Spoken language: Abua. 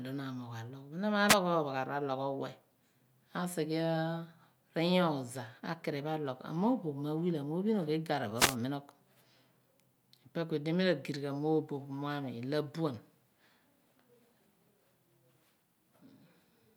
di ma amoogh alọgh bin mna ma alogh ophaghar r'oweh asighe riinya oozah akiriph alogh. Amoonoph me wila mo phinogh igari pho romimogh. Ipe ku idi mi ragi ghan moboph ilo ami ilo abuan.